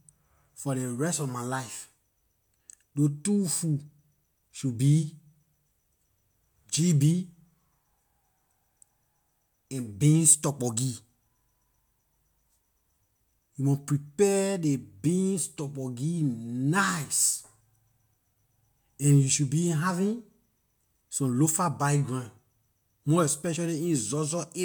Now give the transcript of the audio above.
for ley rest of my life those two food should be gb and beans turborgee. You mon prepare ley beans turborgee nice and you should be having some lofa background, most especially in zorzor